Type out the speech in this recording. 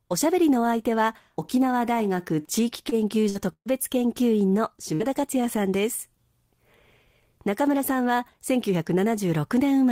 おしゃべりのお相手は沖縄大学地域研究所特別研究員の島田克也さんです。中村さんは1976年生ま